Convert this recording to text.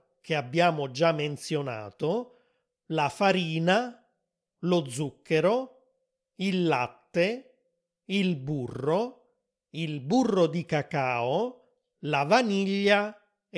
che abbiamo già menzionato, la farina, lo zucchero, il latte, il burro, il burro di cacao, la vaniglia